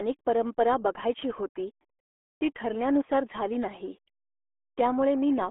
परंपरा बघायची होती ती ठरल्यानुसार झाली नाही त्यामुळे मी